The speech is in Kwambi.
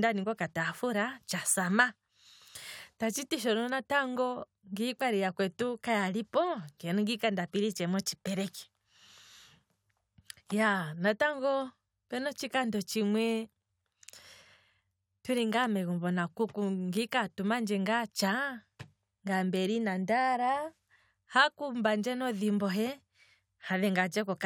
ndaninga oka taafula tsha sama, shono natango ngeno okwali yakwetu kaya lipo ngeno nda pila itshewe motshipeleki, iyaa, natango opena otshikando tshimwe, tuli ngaa megumbo nakuku ngiika atumandje ngaa tsha, ngaye mbela inandaala, sho akuumbandje nodhimbo he, ha dhengandje koka